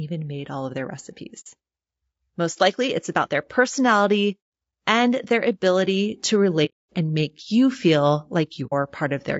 even made all of their recipes. Most likely it's about their personality and their ability to relate and make you feel like you're part of their